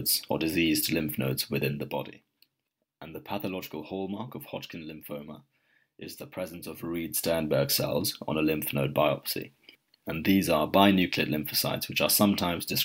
nodes or diseased lymph nodes within the body. And the pathological hallmark of Hodgkin lymphoma is the presence of Reed Sternberg cells on a lymph node biopsy. And these are binucleate lymphocytes, which are sometimes